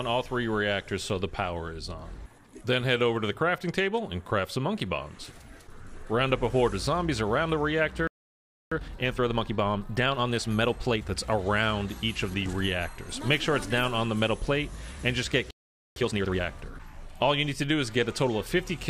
all three reactors so the power is on. Then head over to the crafting table and craft some monkey bombs. Round up a horde of zombies around the reactor and throw the monkey bomb down on this metal plate that's around each of the reactors. Make sure it's down on the metal plate and just get kills near the reactor. All you need to do is get a total of 50